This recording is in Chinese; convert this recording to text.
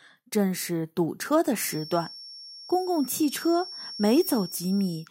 正是堵车的时段，公共汽车每走几米